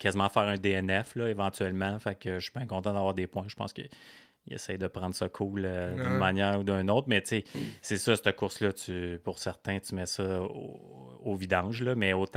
quasiment faire un DNF là, éventuellement, fait que je suis bien content d'avoir des points. Je pense que il essaye de prendre ça cool euh, d'une manière ou d'une autre. Mais tu c'est ça, cette course-là, tu, pour certains, tu mets ça au, vidange. mais autant